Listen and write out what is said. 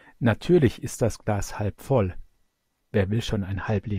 Natürlich ist das Glas halb voll. Wer will schon ein halb